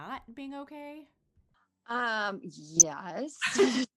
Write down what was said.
not being okay um yes